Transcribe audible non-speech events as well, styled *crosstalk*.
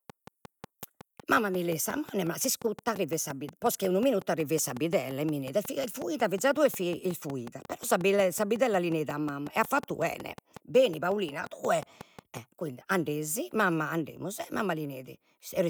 mamma mi leeit sa manu e a s'iscutta arriveit sa *hesitation* posca 'e unu minutu arriveit sa bidella, e mi neit, est est fuida fiza tua est fu- fuida, però sa bidella, sa bidella li neit a mamma, e at fattu 'ene, beni Paulina tue, e *hesitation* quindi andesi, mamma andemus, e mamma li neit, si eo